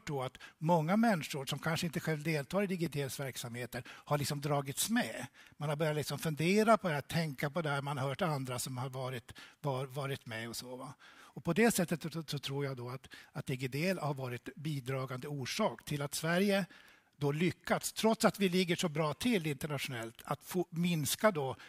då att många människor som kanske inte själv deltar i Digidels verksamheter har liksom dragits med. Man har börjat liksom fundera på det här, tänka på det här, man har hört andra som har varit, var, varit med och så. Va? Och på det sättet så, så tror jag då att, att Digidel har varit bidragande orsak till att Sverige då lyckats, trots att vi ligger så bra till internationellt, att få minska då